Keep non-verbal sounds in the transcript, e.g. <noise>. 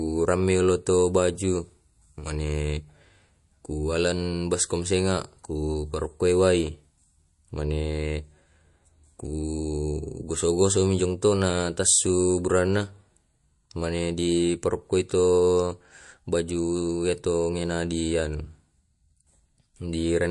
rammi lo to baju mane, kualan baskom senga. Kuparokkoi wai, mane <hesitation> ku <hesitation> gosok gosok mi jontona tassu burana, mane di parokkoi to baju ya to ena di anu. Di